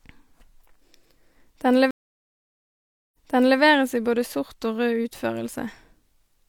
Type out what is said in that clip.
Den leveres i både sort og rød utførelse.